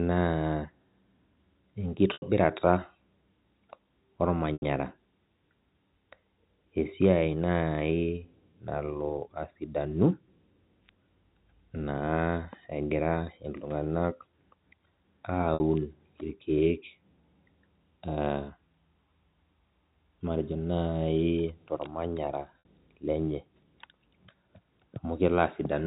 naa enkitobirata ormanyara. Esiai nai nalo asidanu, naa egira iltung'anak aun irkeek, matejo nai tormanyara lenye. Amu kelo asidanu,